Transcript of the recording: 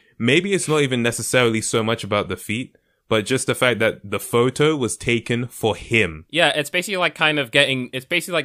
maybe it's not even necessarily so much about the feet, but just the fact that the photo was taken for him. Yeah, it's basically like kind of getting. It's basically